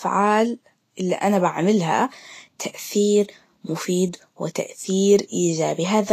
اللي أنا بعملها تأثير مفيد, وتأثير إيجابي, هذا